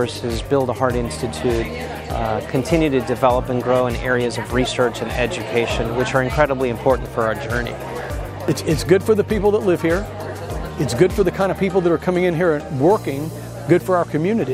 resources, build a Heart Institute, uh, continue to develop and grow in areas of research and education, which are incredibly important for our journey. It's, it's good for the people that live here. It's good for the kind of people that are coming in here and working, good for our community.